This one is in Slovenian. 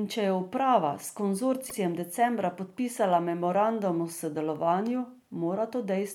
In če je uprava s konzorcijem decembra podpisala memorandum o sodelovanju, mora to